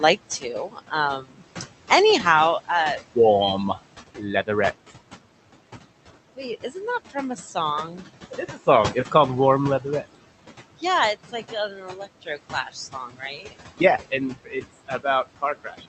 like to. Um, anyhow, uh, warm leatherette. Wait, isn't that from a song? It is a song. It's called Warm Leatherette. Yeah, it's like an electro clash song, right? Yeah, and it's about car crashes.